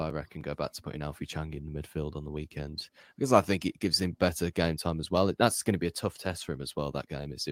I reckon go back to putting Alfie Chang in the midfield on the weekend because I think it gives him better game time as well. That's going to be a tough test for him as well. That game is